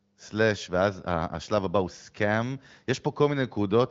סלאש, ואז השלב הבא הוא סקאם. יש פה כל מיני נקודות